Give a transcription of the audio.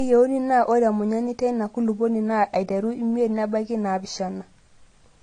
Keyieuni naa ore emunyani teina kulupuoni naa aiteru imiet nebaiki naapishana.